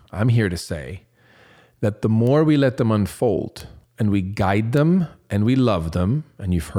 I'm here to say that the more we let them unfold, and we guide them and we love them. And you've